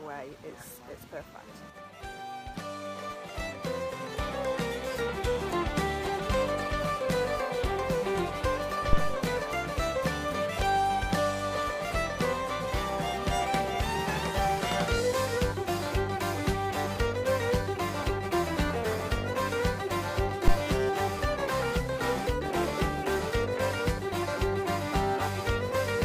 away, it's it's perfect.